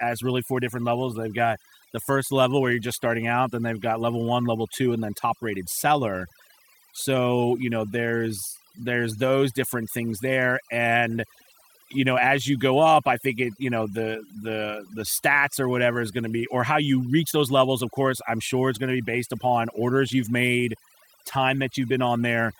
has really four different levels. They've got the first level where you're just starting out, then they've got level one, level two, and then top rated seller. So you know, there's there's those different things there, and you know, as you go up, I think it you know the the the stats or whatever is going to be, or how you reach those levels. Of course, I'm sure is going to be based upon orders you've made, time that you've been on there,